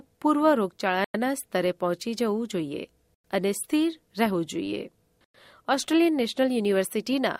પૂર્વ રોગચાળાના સ્તરે પહોંચી જવું જોઈએ અને સ્થિર રહેવું જોઈએ ઓસ્ટ્રેલિયન નેશનલ યુનિવર્સિટીના